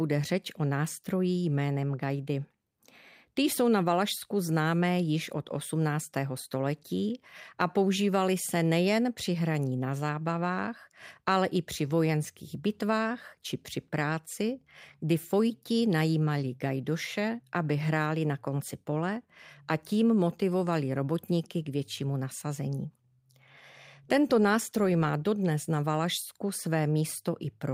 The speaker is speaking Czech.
bude řeč o nástroji jménem gajdy. Ty jsou na Valašsku známé již od 18. století a používaly se nejen při hraní na zábavách, ale i při vojenských bitvách či při práci, kdy fojti najímali gajdoše, aby hráli na konci pole a tím motivovali robotníky k většímu nasazení. Tento nástroj má dodnes na Valašsku své místo i